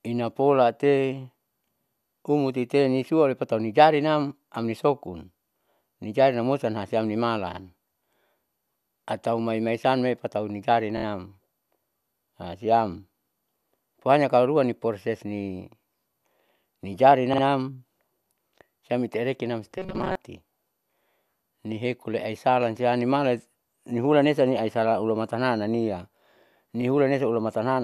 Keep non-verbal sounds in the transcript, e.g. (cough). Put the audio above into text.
inapolate kumutitea nisua lopatonijarinam amnisokun nijarinamosan siam nimalan atau maimosanme patau nijarinam (hesitation) siam soalnya kaloruan niporsi nijarinam siam itarekinam istengamati nihekuaisala siamtimala nihulan lesa niaisala ulamatanalinania nihula lesa ulamatanalinan